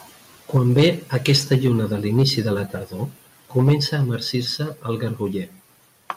Quan ve aquesta lluna de l'inici de la tardor, comença a marcir-se el garguller.